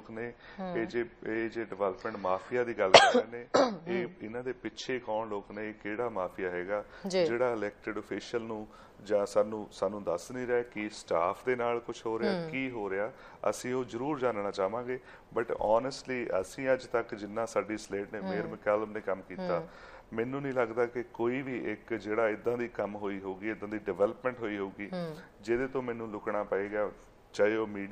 ਨੇ ਇਹ ਜੇ ਇਹ ਜੇ ਡਿਵੈਲਪਮੈਂਟ ਮਾਫੀਆ ਦੀ ਗੱਲ ਕਰ ਰਹੇ ਨੇ ਇਹ ਇਹਨਾਂ ਦੇ ਪਿੱਛੇ ਕੌਣ ਲੋਕ ਨੇ ਇਹ ਕਿਹੜਾ ਮਾਫੀਆ ਹੈਗਾ ਜਿਹੜਾ ਇਲੈਕਟਿਡ ਅਫੀਸ਼ੀਅਲ ਨੂੰ ਜਾਂ ਸਾਨੂੰ ਸਾਨੂੰ ਦੱਸ ਨਹੀਂ ਰਿਹਾ ਕਿ ਸਟਾਫ ਦੇ ਨਾਲ ਕੁਝ ਹੋ ਰਿਹਾ ਕੀ ਹੋ ਰਿਹਾ ਅਸੀਂ ਉਹ ਜਰੂਰ ਜਾਣਨਾ ਚਾਹਾਂਗੇ ਬਟ ਓਨੈਸਟਲੀ ਅਸੀਂ ਅੱਜ ਤੱਕ ਜਿੰਨਾ ਸਾਡੀ ਸਲੇਟ ਨੇ ਮੇਅਰ ਮਕੈਲਮ ਨੇ ਕੰਮ ਕੀਤਾ ਮੈਨੂੰ ਨਹੀਂ ਲੱਗਦਾ ਕਿ ਕੋਈ ਵੀ ਇੱਕ ਜਿਹੜਾ ਇਦਾਂ ਦੀ ਕੰਮ ਹੋਈ ਹੋਊਗੀ ਇਦਾਂ ਦੀ ਡਿਵੈਲਪਮੈਂਟ ਹੋਈ ਹੋਊਗੀ ਜਿਹਦੇ ਤੋਂ ਮੈਨੂੰ ਲੁਕਣਾ ਪਏਗਾ ਚਾਹੇ ਉਹ ਮੀਡੀਆ